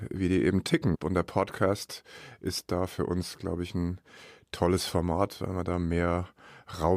wie die eben ticken. Und der Podcast ist da für uns, glaube ich, ein tolles Format, weil man da mehr Raum